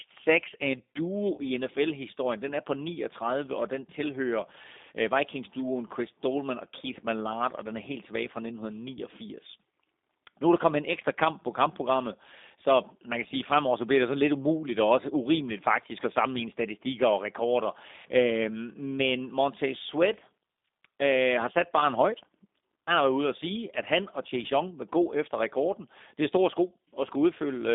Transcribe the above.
sacks af en duo i NFL-historien. Den er på 39, og den tilhører øh, Vikings-duoen Chris Dolman og Keith Mallard, og den er helt tilbage fra 1989. Nu er der kommet en ekstra kamp på kampprogrammet, så man kan sige, at fremover så bliver det sådan lidt umuligt og også urimeligt faktisk at sammenligne statistikker og rekorder. Øh, men Montez Sweat øh, har sat barn højt. Han har været ude og sige, at han og Chase Young vil gå efter rekorden. Det er store sko at skulle udfylde,